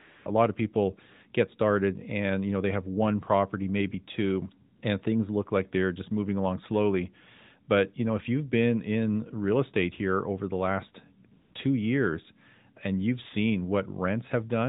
A lot of people get started and you know they have one property, maybe two, and things look like they're just moving along slowly. But you know, if you've been in real estate here over the last 2 years and you've seen what rents have done